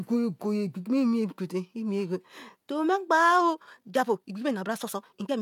ibiye-goye-goye igbigi emu gote i mie tomi mengba o japu igbime ina bra so so ike mie